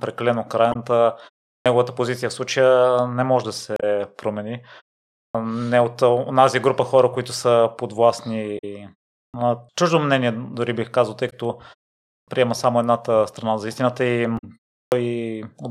прекалено крайната Неговата позиция в случая не може да се промени. Не от онази група хора, които са подвластни на чуждо мнение, дори бих казал, тъй като приема само едната страна за истината и той от